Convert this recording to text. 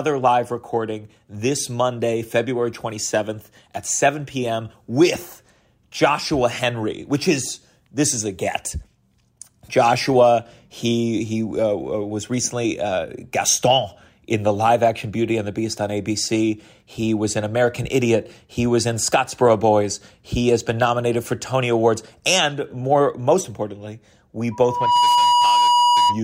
live recording this Monday, February 27th at 7 p.m. with Joshua Henry, which is this is a get. Joshua, he he uh, uh, was recently uh, Gaston in the live action Beauty and the Beast on ABC. He was an American Idiot. He was in Scottsboro Boys. He has been nominated for Tony Awards, and more most importantly, we both went to the same college for